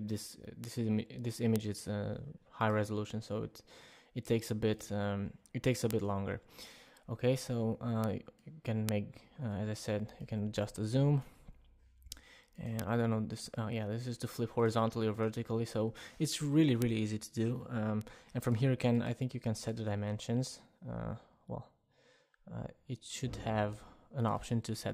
This this is this image is uh, high resolution, so it it takes a bit um, it takes a bit longer. Okay, so uh, you can make uh, as I said, you can adjust the zoom. And I don't know this. Uh, yeah, this is to flip horizontally or vertically, so it's really really easy to do. Um, and from here, you can I think you can set the dimensions. well, uh, it should have an option to set